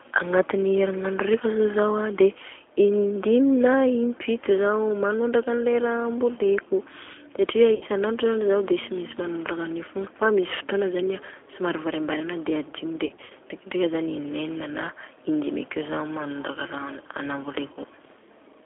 Agnatina erignandro reka zô Zao an de indimy na impito zao manondraka any le raha namboleko. Satria isanandro zany zaho de tsy mentsy manondraka anio fotoana zany an somary variambarina de adigno de ndreka zany in-enina na in-dimy akeo zaho manondraka ra namboleko.